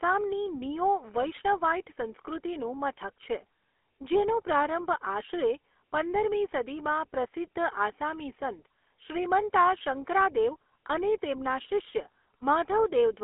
આસામની neo Vaishnavite સંસ્કૃતિનું મથક છે, જેનો પ્રારંભ આશરે પંદરમી સદીમાં પ્રસિધ્ધ આસામી સંત શ્રીમંતા શંકરાદેવ અને તેમના શિષ્ય માધવ દેવ